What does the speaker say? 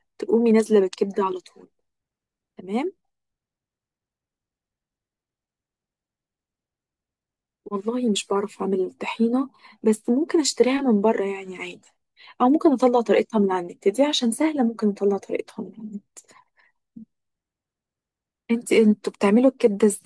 تقومي نازلة بالكبدة على طول تمام والله مش بعرف اعمل الطحينة بس ممكن اشتريها من بره يعني عادي او ممكن اطلع طريقتها من على النت دي عشان سهلة ممكن اطلع طريقتها من على النت انت انتوا بتعملوا الكبدة